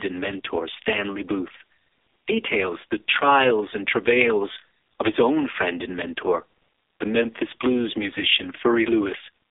and mentor Stanley Booth, details the trials and travails of his own friend and mentor, the Memphis blues musician Furry Lewis.